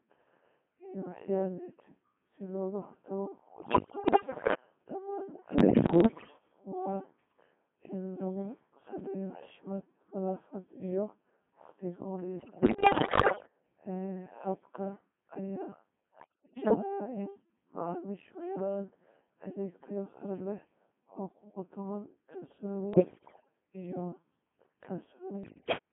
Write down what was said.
iyo hairnet, si looga hortago wasakhda. Dhammaan adeegyada waa in lagu saleyaa xushmad, nadaafad, iyo waqtiga oo la ilaaliyo. Habkan ayaa xaqiijinaya in macaamiishu helaan adeeg tayo sare leh oo ku qotoma kalsooni iyo